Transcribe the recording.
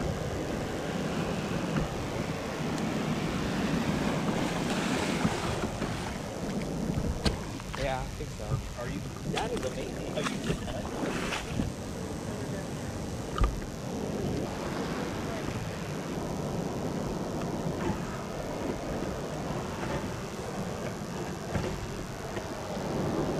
Yeah, I think so. Are you? That is amazing.